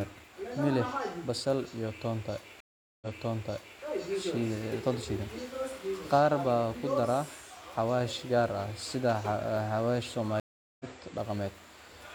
milix, basal, iyo toonta shiidan. Qaar baa ku dara xawaash gaar ah sida xawaash Soomaaliyeedka dhaqameed.